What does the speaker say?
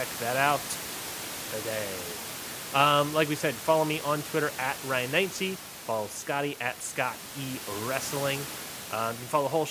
that out today. Um, like we said, follow me on Twitter at Ryan Nancy. Follow Scotty at Scott E Wrestling. Um, you can follow the whole